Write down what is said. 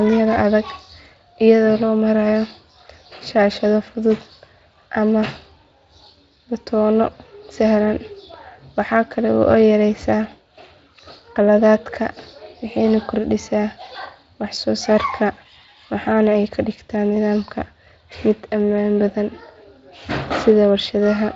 nidaamyada adag iyadoo loo marayo shaashado fudud ama batoonno sahlan waxa kale oo ay yareysaa khaladaadka waxay kordhisaa waxsoosaarka waxaana ay ka dhigtaa nidaamka mid ammaan badan sida warshadaha